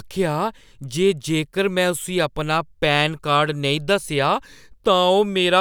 आखेआ जे जेकर में उस्सी अपना पैन कार्ड नेईं दस्सेआ, तां ओह् मेरा